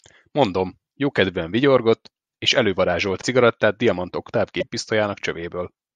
Mondom, jókedvűen vigyorgott, és elővarázsolt cigarettát Diamant Oktáv géppisztolyának csövéből.